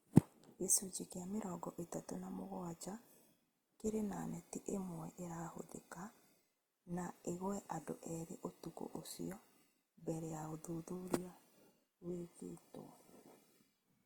Gĩcunjĩ kĩa mĩrongo ĩtatũ na mũgwanja kĩrĩ na neti ĩmwe ĩrahũthĩka na engwe andũ eerĩ ũtũkũ ũcio mbele ya ũthuthuria wĩkĩtũo